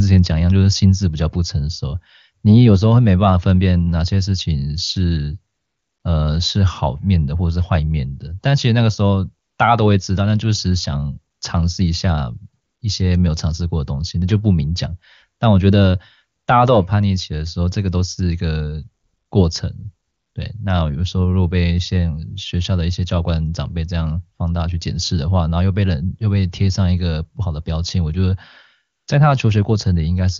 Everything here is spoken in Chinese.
之前讲一样，就是心智比较不成熟。你有时候会没办法分辨哪些事情是呃是好面的或者是坏面的。但其实那个时候大家都会知道，那就是想尝试一下一些没有尝试过的东西，那就不明讲。但我觉得。大家都有叛逆期的时候，这个都是一个过程。对，那有时候如果被像学校的一些教官长辈这样放大去检视的话，然后又被人又被贴上一个不好的标签，我觉得在他的求学过程里，应该是